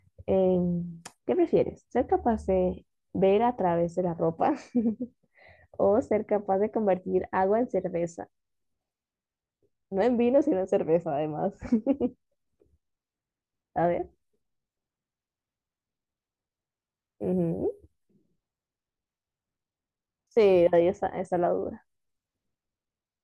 em, ¿qué prefieres? ¿Ser capaz de ver a través de la ropa o ser capaz de convertir agua en cerveza? No en vino, sino en cerveza, además. A ver. ujú. Sí, ahí está, ahí está la duda.